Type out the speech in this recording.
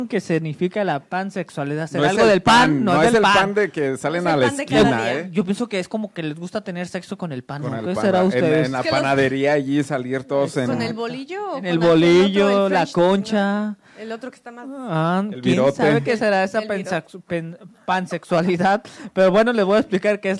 que significa la pansexualidad? ¿Será algo del pan? No, es, el pan. de que salen a la esquina, ¿eh? Yo pienso que es como que les gusta tener sexo con el pan. será en, ustedes? En, la panadería allí salir todos en... ¿Con el bolillo? En el bolillo, la concha. El otro que está más... Ah, ¿Quién sabe qué será esa pansexualidad? Pero bueno, les voy a explicar qué es